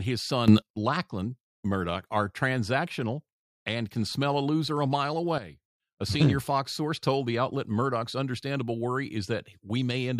his son Lachlan Murdoch are transactional and can smell a loser a mile away. A senior Fox source told the outlet Murdoch's understandable worry is that we may end